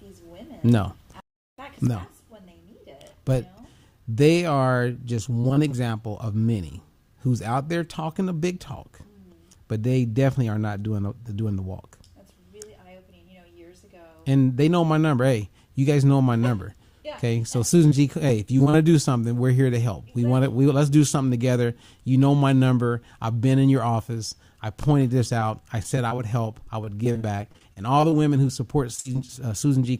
these women. No. fact, no. that's when they need it. But. You they are just one example of many who's out there talking the big talk, mm-hmm. but they definitely are not doing the, doing the walk. That's really eye opening. You know, years ago. And they know my number. Hey, you guys know my number. yeah. Okay, so Susan G. Hey, if you want to do something, we're here to help. We want to. We let's do something together. You know my number. I've been in your office. I pointed this out. I said I would help. I would give back. And all the women who support Susan, uh, Susan G.